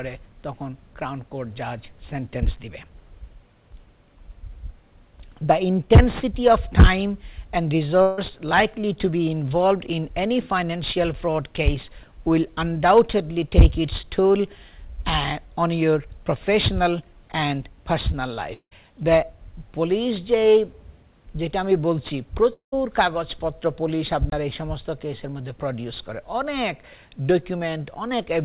করে তখন crown court জাজ সেন্টেন্স দিবে the intensity of time and resource likely to be involve in any financial fraud case will undoubtedly take its toll on your professional and personal life the police যে যেটা আমি বলছি প্রচুর কাগজপত্র police আপনার এই সমস্ত কেসের মধ্যে প্রডিউস করে অনেক ডকুমেন্ট অনেক